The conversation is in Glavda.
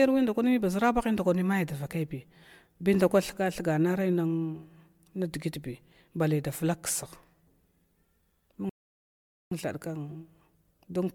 yarwin nda kwa baʒrabahin ndaku may dvakaibi bindakwi thgnnarai dgitbi, bale da vlaksah mung thd don